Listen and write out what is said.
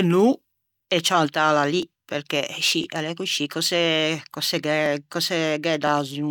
no e ciantâla lì perché scì a l'é coscì cöse cöse gh'é cöse gh'é da